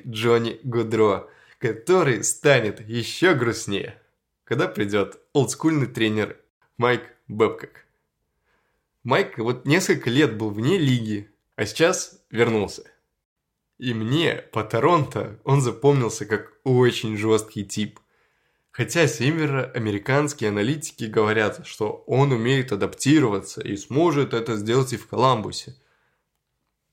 Джонни Гудро, который станет еще грустнее, когда придет олдскульный тренер Майк Бэбкок. Майк вот несколько лет был вне лиги, а сейчас вернулся. И мне по Торонто он запомнился как очень жесткий тип – Хотя Симмер, американские аналитики говорят, что он умеет адаптироваться и сможет это сделать и в Коламбусе.